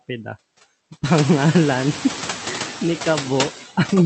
lapida, pangalan ni Kabo ang